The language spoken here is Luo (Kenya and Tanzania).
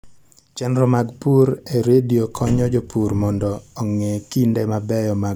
Chenro mag pur e redio konyo jopur mondo ong'e kinde mabeyo mag